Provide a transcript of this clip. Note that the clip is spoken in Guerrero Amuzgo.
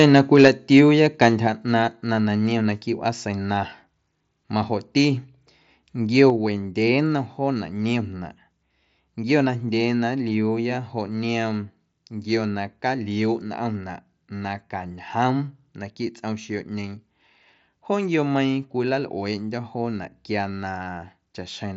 na cwilatiuuya cantyja ꞌnaaⁿꞌ ꞌnaⁿ na niom naquiiꞌ wꞌaaseina majoꞌti nquio wendyee joonaꞌ niomnaꞌ nquio najndyee na nliuuya joꞌ nquio na caliuuꞌ nꞌomnaꞌ na cañjoom naquiiꞌ tsꞌom xioꞌñeeⁿ joo nquiomeiiⁿ cwilalꞌueeꞌndyo̱ joonaꞌ quia na chaꞌxjeⁿ